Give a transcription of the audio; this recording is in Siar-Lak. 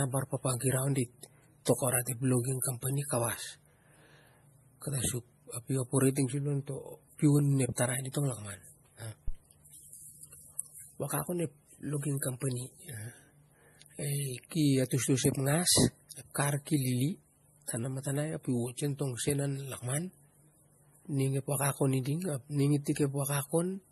bar papa giraun dit tok orait logging company kawas katasup ap i operate ting sip lon ep pilianun ep tarai dit tong lakman wakak oonep logging company ki atostos ep ngas ep kar ki lili tan namatanai a i wot seu tong seu au lakman ning ep wakak on ding ap ning ap ning i lik ep wakak on